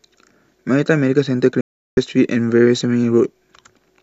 Maritime Medical Centre Clementi West Street and Veerasamy Road